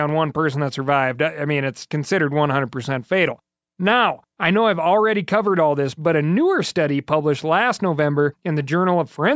on one person that survived. I mean, it's considered 100% fatal. Now, I know I've already covered all this, but a newer study published last November in the Journal of Forensic